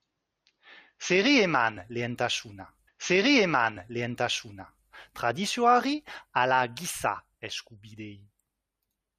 Zeri eman lehentasuna, tradizioari ala giza eskubideei?